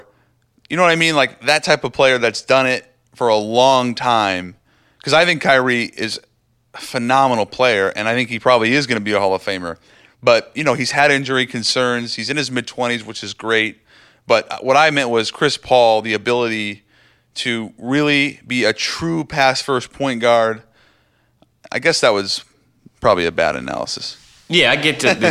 you know what I mean? Like that type of player that's done it for a long time. Because I think Kyrie is a phenomenal player, and I think he probably is going to be a Hall of Famer. But, you know, he's had injury concerns. He's in his mid 20s, which is great. But uh, what I meant was Chris Paul, the ability to really be a true pass first point guard. I guess that was probably a bad analysis. Yeah, I get the, the